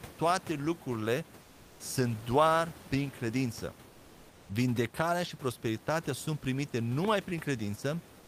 toate lucrurile sunt doar prin credință. Vindecarea și prosperitatea sunt primite numai prin credință